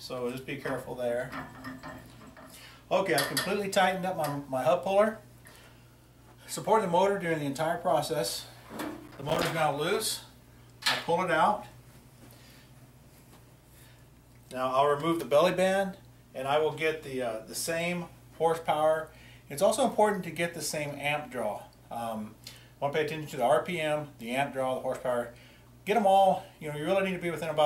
so just be careful there. Okay, I've completely tightened up my, my hub puller. Support the motor during the entire process. The motor's now loose. I pull it out. Now I'll remove the belly band and I will get the, uh, the same horsepower. It's also important to get the same amp draw. Um, want to pay attention to the RPM, the amp draw, the horsepower. Get them all, you know, you really need to be within about